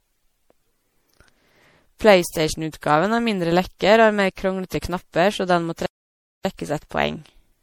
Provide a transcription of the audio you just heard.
Playstationutgaven er mindre lekker og har mer kronglete knapper, så den må trekkes ett poeng.